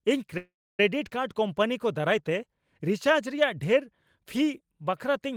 ᱤᱧ credit card company ᱠᱚ ᱫᱟᱨᱟᱭᱛᱮ ᱨᱤᱪᱟᱨᱡᱽ ᱨᱮᱭᱟᱜ ᱰᱷᱮᱨ ᱯᱷᱤ ᱵᱟᱠᱷᱨᱟ ᱛᱤᱧ